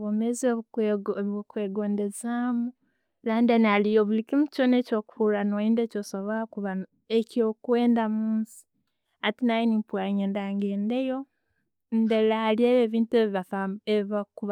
obwomezi obukugondezamu. London haliyo bulikimu kyona ekyokuba nohura no yenda, ekyo kwenda munsi hati nanye mpuura ngendeyo ndore halibyo ebintu ebyo byebakaba